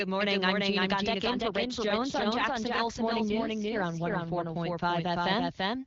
And good morning. I'm Gina Gondek in for Rich Jones on Jacksonville's Morning News here on 104.5 FM.